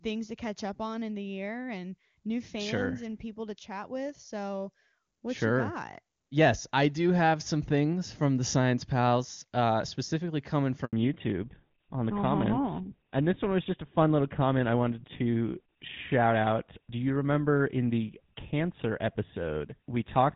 things to catch up on in the year and new fans sure. and people to chat with. So what sure. you got? Yes, I do have some things from the Science Pals, uh, specifically coming from YouTube on the uh-huh. comments. Oh. And this one was just a fun little comment I wanted to shout out. Do you remember in the cancer episode, we talked